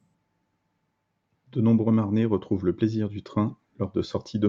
De nombreux Marnais retrouvent le plaisir du train lors de sorties